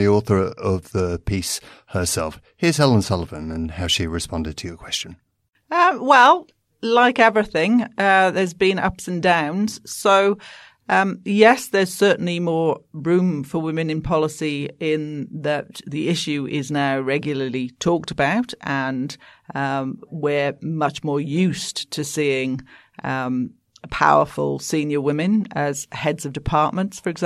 the author of the piece herself. Here's Helen Sullivan and how she responded to your question. Uh, well, like everything, uh, there's been ups and downs. So, um, yes, there's certainly more room for women in policy in that the issue is now regularly talked about, and um, we're much more used to seeing um, powerful senior women as heads of departments, for